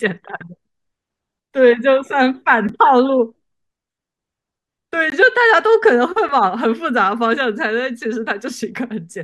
简单。对，就算反套路，对，就大家都可能会往很复杂的方向猜，但其实它就是一个很简